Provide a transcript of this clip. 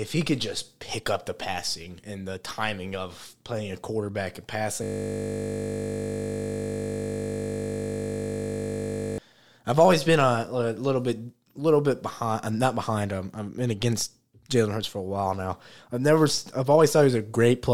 if he could just pick up the passing and the timing of playing a quarterback and passing I've always been a, a little bit little bit behind. I'm not behind. I'm I'm in against Jalen Hurts for a while now. I've never I've always thought he was a great